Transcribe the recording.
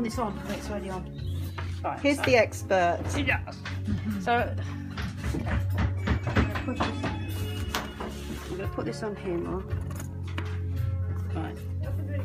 It's on. It's already on. Right, Here's so. the expert. Yes. Mm -hmm. So I'm going to put this on here more. Right.